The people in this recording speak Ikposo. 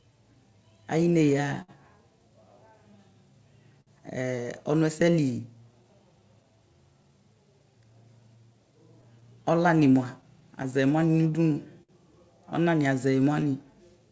ayineya ɔnʋɛsɛli, ɔlani mʋa azɛ mʋani nʋ ʋdʋnʋ ɔnani azɛnʋani,